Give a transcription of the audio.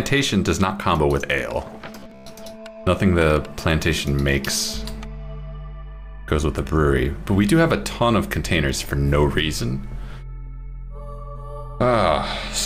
plantation does not combo with ale. Nothing the plantation makes goes with the brewery, but we do have a ton of containers for no reason. Ah,